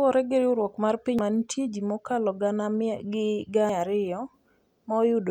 gi riwruok mar piny nitie ji mokalo gana gi gana ariyo ma oyudo